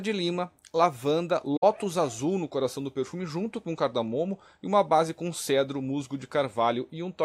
de lima, lavanda, lótus azul no coração do perfume, junto com cardamomo e uma base com cedro, musgo de carvalho e um